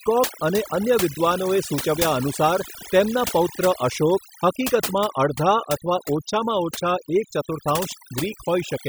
woodcock અને અન્ય વિદ્વાનોએ સૂચવ્યા અનુસાર, તેમના પૌત્ર અશોક હકીકતમાં અડધા અથવા ઓછામાં ઓછા એક ચતુર્થાંશ ગ્રીક હોઈ શકે